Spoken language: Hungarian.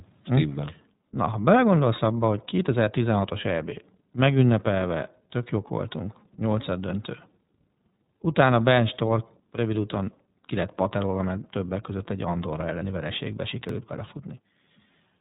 stímben. Hm? Na, ha belegondolsz abba, hogy 2016-os EB, megünnepelve, tök jók voltunk, 8 döntő. Utána Ben Stork rövid úton ki lett paterolva, mert többek között egy Andorra elleni vereségbe sikerült belefutni.